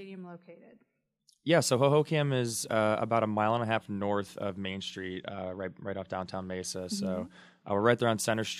stadium located? Yeah, so Hohokam is uh, about a mile and a half north of Main Street, uh, right right off downtown Mesa. Mm-hmm. So uh, we're right there on Center